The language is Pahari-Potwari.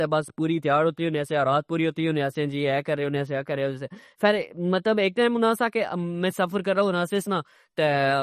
تہ بس پوری دیاڑ رات اتھہ ہونے سیا جی اے کریو اہہ کریو فر اک ٹئم ہونا سا کہ میں سفر کرنا ہونا سیس نا